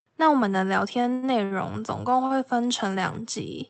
那我们的聊天内容总共会分成两集，